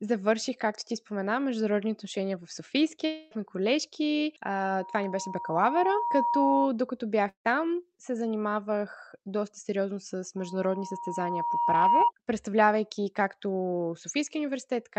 завърших, както ти спомена, международни отношения в Софийския. Бяхме колежки. А, това ни беше бакалавъра. Като докато бях там, се занимавах доста сериозно с международни състезания по право, представлявайки както Софийския университет, така